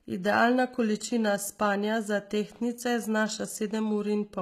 Idealna količina spanja za tehtnice znaša sedem ur in